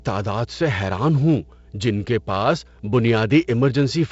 تعداد سے حیران ہوں جن کے پاس بنیادی ایمرجنسی